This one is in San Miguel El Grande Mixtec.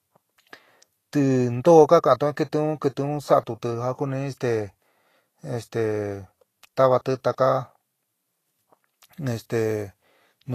Tintoó ka ka'anto jin kɨtɨ un, kɨtɨ un saatuti a kuni este. este tavati taka este